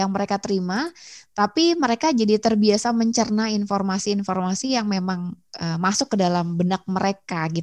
yang mereka terima tapi mereka jadi terbiasa mencerna informasi-informasi yang memang uh, masuk ke dalam benak mereka